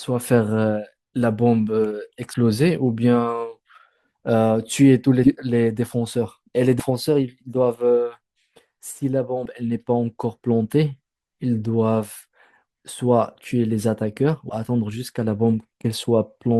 soit faire euh, la bombe euh, exploser ou bien euh, tuer tous les, di- les défenseurs. Et les défenseurs, ils doivent, euh, si la bombe elle n'est pas encore plantée, ils doivent soit tuer les attaqueurs ou attendre jusqu'à la bombe qu'elle soit